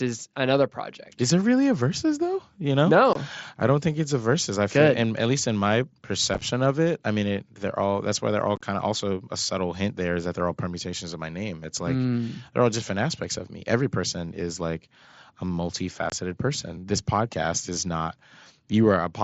another project? Is it really a versus though? You know, no, I don't think it's a versus. I feel, and at least in my perception of it, I mean, it, they're all. That's why they're all kind of also a subtle hint there is that they're all permutations of my name. It's like mm. they're all different aspects of me. Every person is like a multifaceted person. This podcast is not you are a